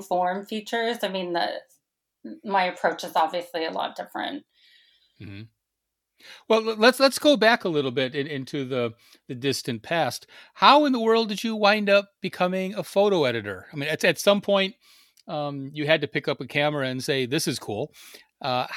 form features, I mean, the, my approach is obviously a lot different. Mm-hmm. Well, let's let's go back a little bit in, into the the distant past. How in the world did you wind up becoming a photo editor? I mean, at, at some point, um, you had to pick up a camera and say, "This is cool." Uh,